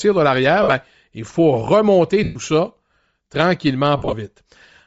tire de l'arrière, ben, il faut remonter ça tranquillement, pas vite.